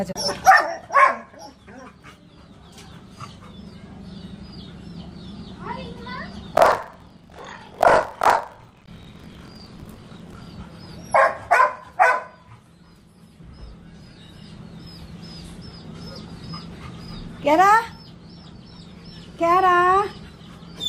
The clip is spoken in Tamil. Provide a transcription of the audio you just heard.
கேரா கேரா